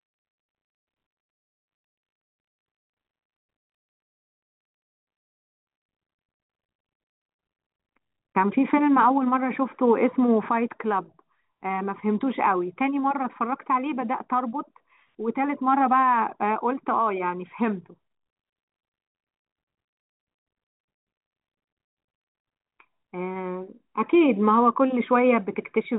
كان في فيلم اول مرة شفته اسمه فايت كلاب آه ما فهمتوش قوي تاني مرة اتفرجت عليه بدأت اربط وتالت مرة بقى آه، قلت اه يعني فهمت آه، أكيد ما هو كل شوية بتكتشف